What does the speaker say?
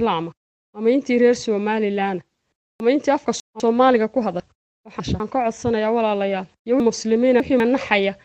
islaama ama intii reer somalilaana ama intii afka soomaaliga ku hadasha waxaan ka codsanayaa walaalayaal iyo wixii muslimiina naxaya